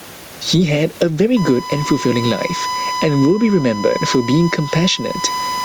he had a very good and fulfilling life and will be remembered for being compassionate